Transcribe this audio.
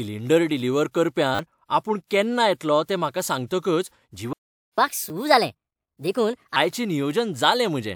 Cylinder deliver करप्यान आपूण केन्ना येतलो हें म्हाका सांगतकच जीवाक सूss जालें, देखून आयचें नियोजन जालें म्हजें.